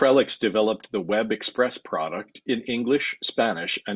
Trellix developed the Web Express product in English, Spanish, and